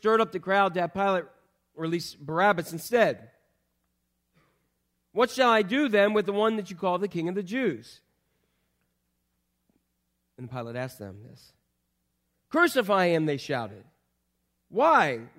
stirred up the crowd to have Pilate release Barabbas instead. What shall I do then with the one that you call the king of the Jews? And Pilate asked them this. Crucify him, they shouted. Why?